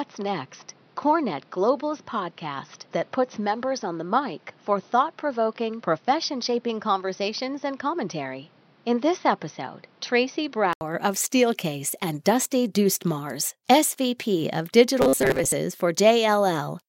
What's Next, CoreNet Global's podcast that puts members on the mic for thought provoking, profession shaping conversations and commentary. In this episode, Tracy Brower of Steelcase and Dusty Deustmars, SVP of Digital Services for JLL,